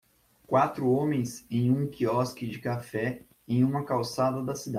Quatro homens em um quiosque de café em uma calçada da